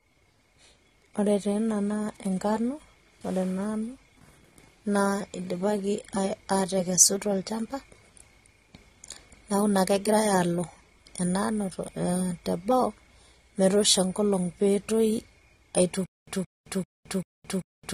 ore taa ena naa enkano. ore ena ano, nidipaki aikesu tolchampa, neeku naa kegirae aalo ena ano teboo metoosho enkolong pee etoyu aitoki